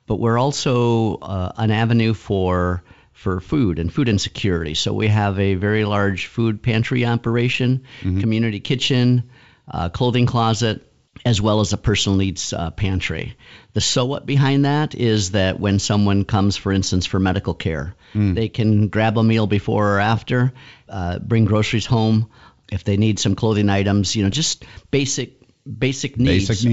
but we're also uh, an avenue for for food and food insecurity. So we have a very large food pantry operation, mm-hmm. community kitchen, uh, clothing closet, as well as a personal needs uh, pantry. The so what behind that is that when someone comes, for instance, for medical care, mm. they can grab a meal before or after, uh, bring groceries home, if they need some clothing items, you know, just basic basic needs, basic